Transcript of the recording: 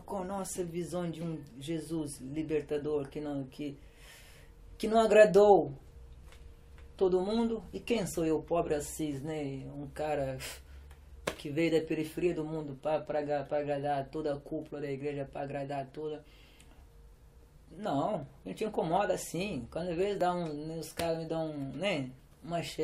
com a nossa visão de um Jesus libertador que não, que, que não agradou todo mundo, e quem sou eu, pobre Assis, né? Um cara que veio da periferia do mundo para agradar toda a cúpula da igreja, para agradar toda. Não, a gente incomoda assim. Quando às vezes dá um, né, os caras me dão um, né, uma chega